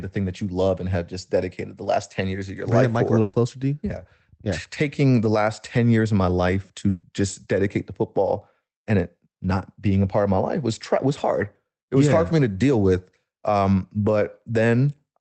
the thing that you love and have just dedicated the last 10 years of your Bring life. Mike a little closer to you? Yeah. yeah. taking the last 10 years of my life to just dedicate to football and it not being a part of my life was, tra- was hard. It was yeah. hard for me to deal with um, but then